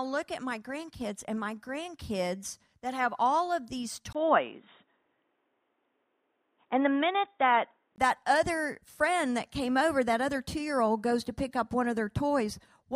look at my grandkids and my grandkids that have all of these toys. And the minute that that other friend that came over, that other two year old, goes to pick up one of their toys,